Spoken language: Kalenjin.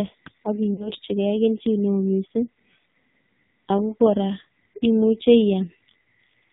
akinyorchigei kelchin neoo miising' ako kora imuche iyam